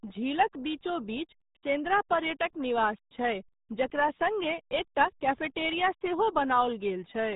झीलक बीचोबीच सेन्द्रा पर्यटक निवास छै, जकरा सङ्गे एकटा कैफेटेरिया सेहो बनाओल गेल छै।